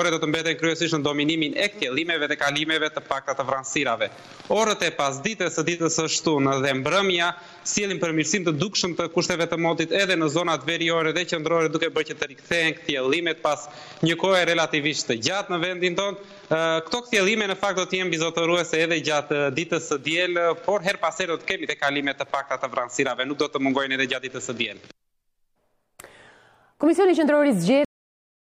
dhe të mbete në kryesisht në dominimin e këtjelimeve dhe kalimeve të pakta të vrandësirave. Orët e pas ditës së ditës së shtun dhe mbrëmja, sielin për mirësim të dukshëm të kushteve të motit edhe në zonat veriore dhe qëndrore duke bërë që të rikëthejnë këtjelimet pas një kohë e relativ relativisht të gjatë në vendin tonë. Këto këthjelime në fakt do të jemë bizotoruese edhe gjatë ditës së djelë, por her pasere do të kemi të kalime të pakta të vranësirave, nuk do të mungojnë edhe gjatë ditës së djelë. Komisioni Qëndrori Zgjedhjeve